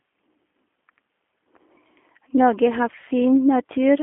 Norge har fin natur.